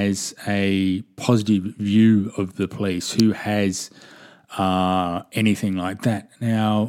has a positive view of the police? Who has uh, anything like that? Now,